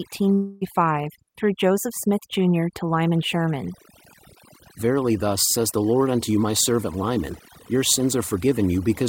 1835, through Joseph Smith Jr. to Lyman Sherman. Verily, thus says the Lord unto you, my servant Lyman, your sins are forgiven you because